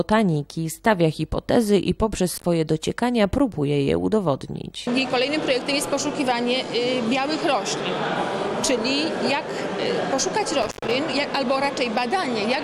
botaniki, stawia hipotezy i poprzez swoje dociekania próbuje je udowodnić. Jej kolejnym projektem jest poszukiwanie y, białych roślin, czyli jak y, poszukać roślin, albo raczej badanie, jakby